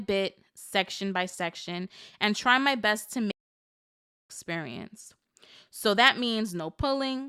bit, section by section, and try my best to make experience. So that means no pulling,